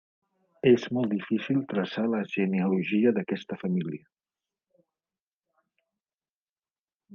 És molt difícil traçar la genealogia d'aquesta família.